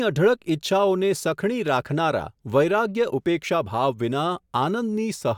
અઢળક ઈચ્છાઓને સખણી રાખનારા, વૈરાગ્ય ઉપેક્ષાભાવ વિના, આનંદની